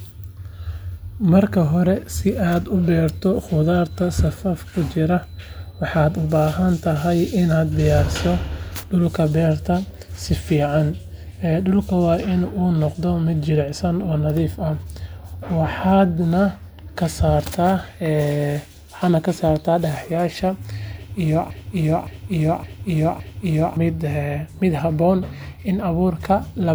Marka hore, si aad u beerto khudradda safaf ku jira, waxaad u baahan tahay inaad diyaariso dhulka beerta si fiican. Dhulka waa in uu noqdaa mid jilicsan oo nadiif ah, waxaadna ka saartaa dhagaxyada iyo mid habboon in abuurka lagu